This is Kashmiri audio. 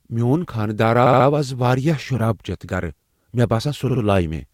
میون خانہ دار آو از واریاہ شراب چیتھ گرٕ ۔ مے٘ باسان سُہ لایہ مےٚ۔